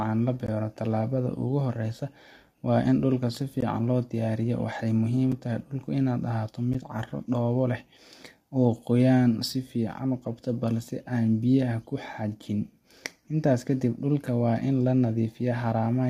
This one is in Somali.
macaan la beero, tallaabada ugu horreysa waa in dhulka si fiican loo diyaariyo. Waxaa muhiim ah in dhulku ahaado mid carro dhoobo ah leh, oo qoyaan si fiican u qabta balse aan biyaha ku xajin. Intaas ka dib, dhulka waa in la nadiifiyaa, haramaha